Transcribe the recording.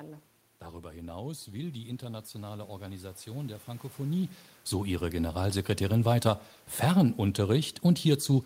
Darüber hinaus will die internationale Organisation der Frankophonie, so ihre Generalsekretärin weiter, Fernunterricht und hierzu